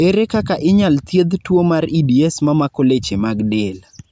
ere kaka inyal thiedhi tuo mar EDS mamako leche mag del